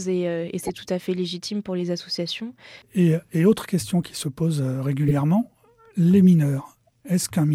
euh, et, c'est tout à fait légitime pour les associations. Et, et autre question qui se pose euh, régulièrement, les mineurs. Est-ce qu'un